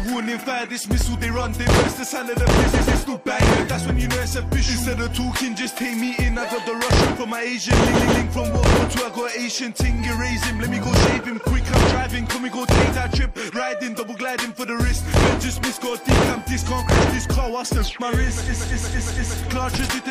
Warning fire missile, they run, they know it's the sound of the pistol banger. That's when you know it's official. Instead of talking, just take me in. I got the Russian from my Asian link from War to I got Asian ting, erase him. Let me go shave him quick. I'm driving, come we go take that trip. Riding, double gliding for the wrist. just miss got deep. Diskon kësht disko asën Maris, klar që ditën